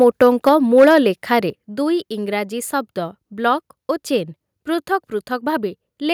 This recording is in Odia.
ନାକାମୋଟୋଙ୍କ ମୂଳ ଲେଖାରେ ଦୁଇ ଇଂରାଜୀ ଶବ୍ଦ ବ୍ଲକ୍ ଓ ଚେନ୍ ପୃଥକ୍ ପୃଥକ୍ ଭାବେ